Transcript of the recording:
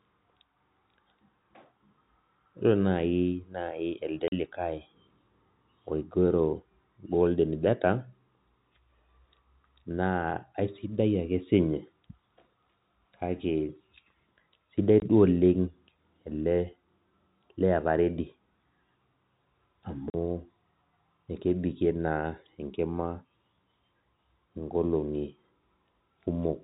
ore nai elde likae golden beter na aisidai ake sinye sidai duo oleng ever ready amu kebikie na enkima nkolongi kumok